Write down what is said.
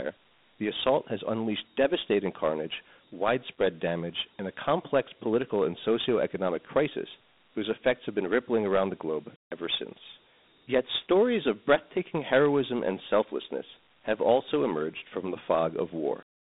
the assault has unleashed devastating carnage, widespread damage, and a complex political and socio-economic crisis whose effects have been rippling around the globe ever since. Yet stories of breathtaking heroism and selflessness have also emerged from the fog of war